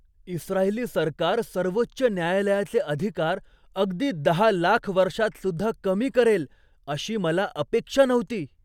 इस्त्रायली सरकार सर्वोच्च न्यायालयाचे अधिकार अगदी दहा लाख वर्षांतसुद्धा कमी करेल अशी मला अपेक्षा नव्हती.